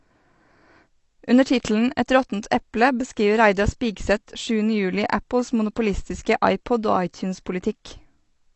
Under tittelen "Et råttent eple" beskriver Reidar Spigseth 7. juli Apples monopolistiske iPod- og iTunes-politikk.